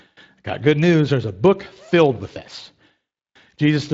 Got good news. There's a book filled with this. Jesus